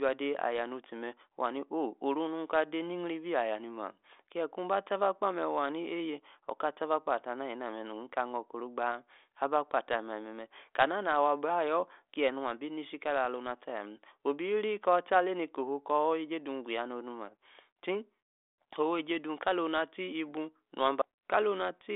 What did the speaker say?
iju-ade, aya-nnu, tie mme, waa, olu oru, nnu kaa-de ni-yri-bi, ayeni-mma, kie, kun-ba, tar-abahpa mee, waa-haa ni eyíe, eka, atie, abakpa, ata-na mme numu, ní-ká aa-noi koro, gbaah, abakpa, ata-mme ali-mme, karia, na-awor. ba-ayor. kie nnu, abí-si ka, aloou, atíe, aya, mme, obi-iri, kor, taa, alani, kohuu kor, wey-jie, duu, yaa, no-nnu, maa. tie, kor wey-jíe duu, ka, lo-na-atie, ibuu, nnu-ba kalonu atíe,